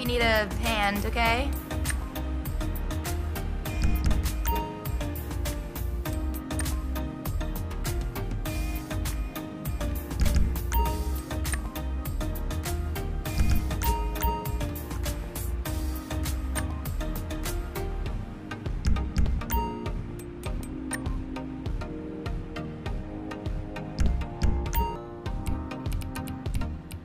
you need a hand, okay?